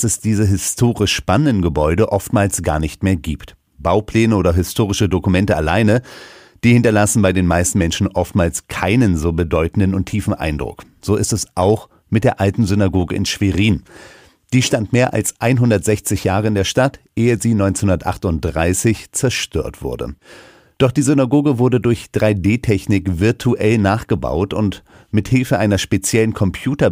es diese historisch spannenden Gebäude oftmals gar nicht mehr gibt. Baupläne oder historische Dokumente alleine, die hinterlassen bei den meisten Menschen oftmals keinen so bedeutenden und tiefen Eindruck. So ist es auch mit der alten Synagoge in Schwerin. Die stand mehr als 160 Jahre in der Stadt, ehe sie 1938 zerstört wurde. Doch die Synagoge wurde durch 3D-Technik virtuell nachgebaut und mit Hilfe einer speziellen Computerbrille